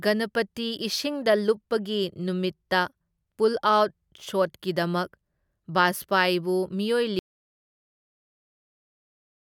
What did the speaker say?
ꯒꯅꯄꯇꯤ ꯏꯁꯤꯡꯗ ꯂꯨꯞꯄꯒꯤ ꯅꯨꯃꯤꯠꯇ ꯄꯨꯜꯑꯥꯎꯠ ꯁꯣꯠꯀꯤꯗꯃꯛ, ꯕꯥꯖꯄꯥꯏꯕꯨ ꯃꯤꯑꯣꯏ